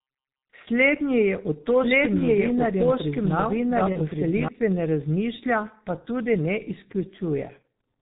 Slednji je otoškim novinarjem priznal, da o selitvi ne razmišlja, pa tudi ne izključuje.